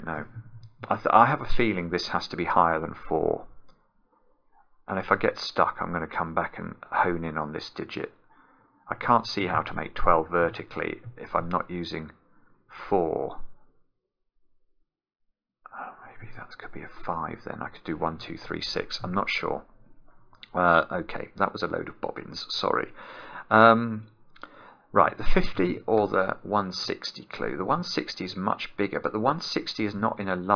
know. I, th- I have a feeling this has to be higher than 4. And if I get stuck, I'm going to come back and hone in on this digit. I can't see how to make 12 vertically if I'm not using 4. Oh, maybe that could be a 5 then. I could do 1, 2, 3, 6. I'm not sure. Uh, okay, that was a load of bobbins. Sorry. Um, Right, the 50 or the 160 clue. The 160 is much bigger, but the 160 is not in a